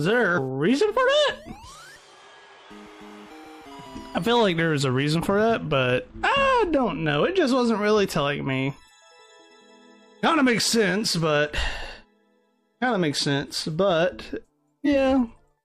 Is there reason for that? I feel like there was a reason for that, but I don't know. It just wasn't really telling me. Kind of makes sense, but... Kind of makes sense, but... Yeah.